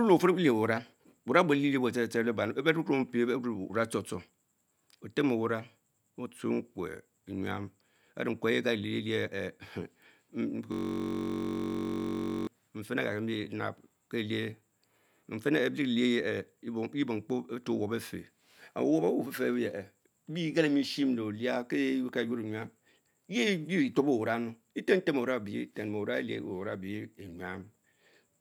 le bufurr olich wnrang wurang obne olie lie ebuch, beriki nongpie be tung wurang etshong etonong, otema waramp, Otsue neuve enyam, arel nikwe areyle galkis likelve nofenn ang agakemi nab rifana the be lichie ette eye be tuo owop befch, onwep owen ofefer ewerch the egalimeshim le-clich Keh eyworks ystor erie quobe lumang enyam norum, Etemama umig, clich wuran ebuye enyam,